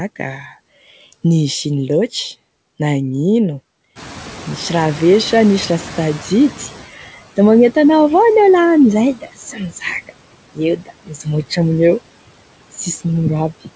nisy ino lotry? Nagnino, nisy raha very sa nisy raha sy tadidy? Da magnenty anao avao an'iaho lahany zay da sy mizaka, eo da mizomotry amigneo misisign'oro aby,